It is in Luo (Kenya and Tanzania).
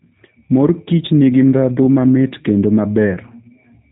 Mor kich nigi ndhadhu mamit kendo maber.